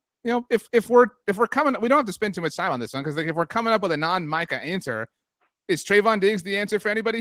you know, if if we're if we're coming, we don't have to spend too much time on this one because like if we're coming up with a non-Micah answer, is Trevon Diggs the answer for anybody